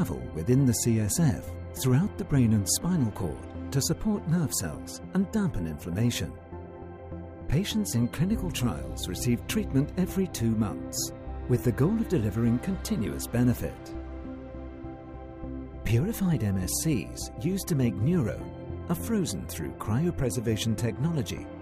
within the CSF throughout the brain and spinal cord to support nerve cells and dampen inflammation. Patients in clinical trials receive treatment every two months with the goal of delivering continuous benefit. Purified MSCs used to make NurOwn are frozen through cryopreservation technology